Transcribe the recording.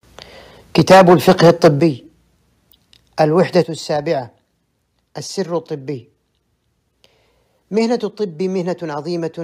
كتاب الفقه الطبي الوحدة السابعة السر الطبي مهنة الطب مهنة عظيمة